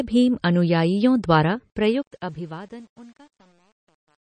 भीम अनुयायियों द्वारा प्रयुक्त अभिवादन उनका सम्मान करता